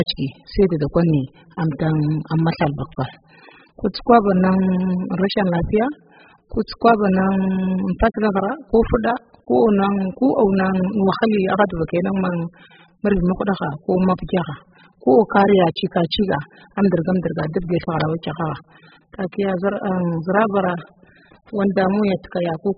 kiga amda mathl dag pal, ko rashin lafiya ko ma tsuka ba pathgaghira ko mahayi mirvi mahdaga ko ma kari a cikakiga amdrgamdrga davak thgrawakyaga ga takiya zərabava